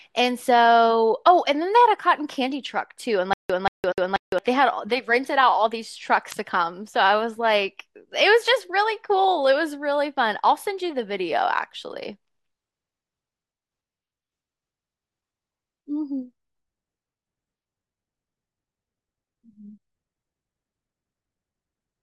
and so oh, and then they had a cotton candy truck too, like like they had all- they rented out all these trucks to come. So I was like, it was just really cool. It was really fun. I'll send you the video actually. Mhm.